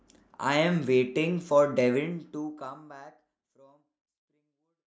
I Am waiting For Devin to Come Back from Springwood